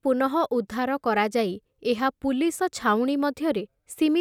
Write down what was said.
ପୁନଃଉଦ୍ଧାର କରାଯାଇ ଏହା ପୁଲିସ ଛାଉଣୀ ମଧ୍ୟରେ ସୀମିତ